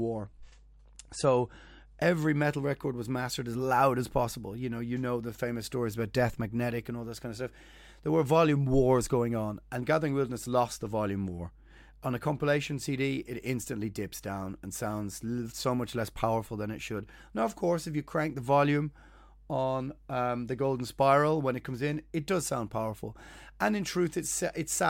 war. So every metal record was mastered as loud as possible. You know, you know the famous stories about Death Magnetic and all this kind of stuff. There were volume wars going on, and Gathering Wilderness lost the volume war. On a compilation CD, it instantly dips down and sounds so much less powerful than it should. Now, of course, if you crank the volume on um, the Golden Spiral when it comes in, it does sound powerful. And in truth, it, sa- it sat